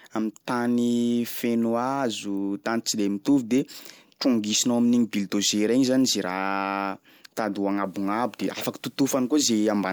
am'tany feno hazo, tany tsy de mitovy de trongisinao amin'igny bildôzera igny zany zay raha tady ho agnambognambo de afaky totofany koa zay